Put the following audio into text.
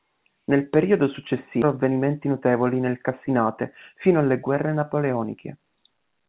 Nel periodo successivo avvenimenti notevoli nel Cassinate fino alle guerre napoleoniche.